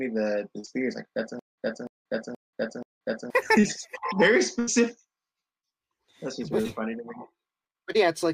me the the Like that's a very specific. That's just really funny to me. But yeah, it's like